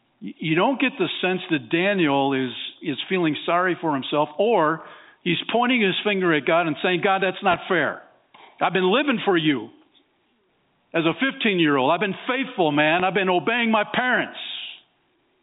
You don't get the sense that Daniel is, is feeling sorry for himself or he's pointing his finger at God and saying, God, that's not fair. I've been living for you. As a 15 year old, I've been faithful, man. I've been obeying my parents.